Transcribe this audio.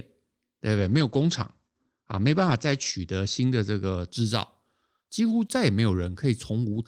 对不对？没有工厂啊，没办法再取得新的这个制造，几乎再也没有人可以从无